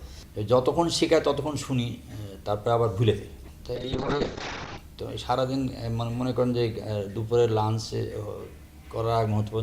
যতক্ষণ শেখায় ততক্ষণ শুনি তারপরে আবার ভুলে দিই তো এইভাবে তো সারাদিন মানে মনে করেন যে দুপুরে লাঞ্চ করার আগ মুহূর্ত পর্যন্ত